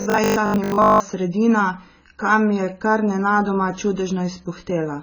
zdaj ta njegova sredina, kam je kar nenadoma čudežno izpuhtela?